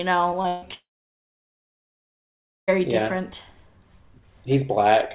know, like very yeah. different. He's black.